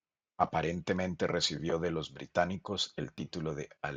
Aparentemente recibió de los británicos el título de